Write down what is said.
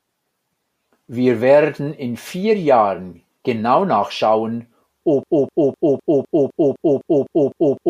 Wir werden in vier Jahren genau nachschauen, ob